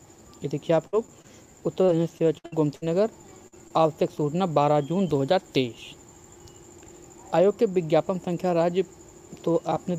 ये देखिए आप लोग उत्तर प्रदेश सेवा चैनल गोमती नगर आवश्यक सूचना बारह जून दो आयोग के विज्ञापन संख्या राज्य तो आपने